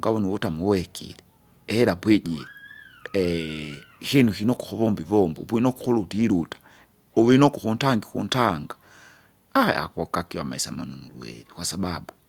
ungavona uvutamu wekile, ihera pwejile ikyinu kinokwa ukuvomba ivombo pwinuku ukutiluta, uwinuke ukuntange kuntanga ako kakiwa amaisa manunu werikwasababu,